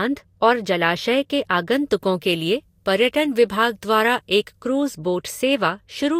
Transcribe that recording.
और जलाशय के आगंतुकों के लिए पर्यटन विभाग द्वारा एक क्रूज़ बोट सेवा शुरू